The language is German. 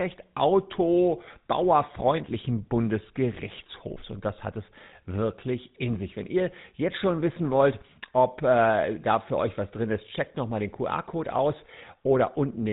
recht autobauerfreundlichen Bundesgerichtshofs. Und das hat es wirklich in sich. Wenn ihr jetzt schon wissen wollt, ob äh, da für euch was drin ist. Checkt nochmal den QR-Code aus oder unten den